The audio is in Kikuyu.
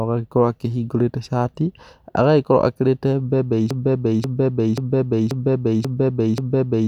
agagĩkorwo akĩhingũrĩte cati, agagĩkorwo akĩrĩte mbembe